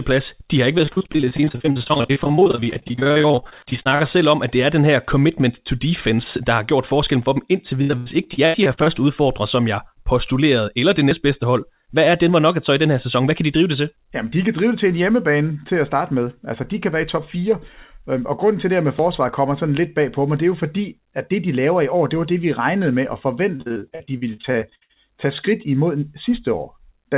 femteplads. De har ikke været slutspillet i de seneste fem sæsoner. Det formoder vi, at de gør i år. De snakker selv om, at det er den her commitment to defense, der har gjort forskellen for dem indtil videre. Hvis ikke de er de her første udfordrere, som jeg postulerede, eller det næstbedste hold, hvad er Denver Nuggets så i den her sæson? Hvad kan de drive det til? Jamen, de kan drive det til en hjemmebane til at starte med. Altså, de kan være i top 4, Øhm, og grunden til det her med forsvaret kommer sådan lidt bag på mig, det er jo fordi, at det de laver i år, det var det vi regnede med og forventede, at de ville tage, tage skridt imod sidste år. Da